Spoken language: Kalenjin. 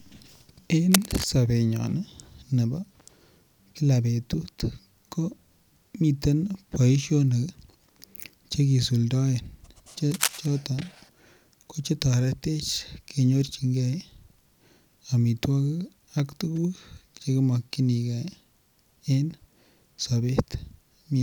En sobenyon nebo kila betut ko miten boisionik Che kisuldaen Che toretech kenyorun amitwogik ak tuguk Che ki mokyinigei en sobet